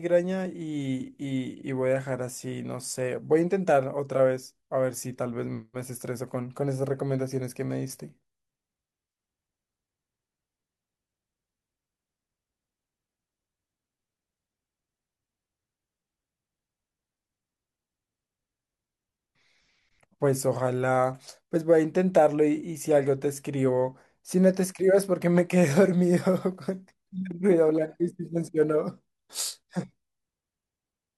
migraña y, y, y voy a dejar así, no sé, voy a intentar otra vez, a ver si tal vez me estreso con, con esas recomendaciones que me diste. Pues ojalá, pues voy a intentarlo y, y si algo te escribo, si no te escribo es porque me quedé dormido con el ruido blanco y si funcionó.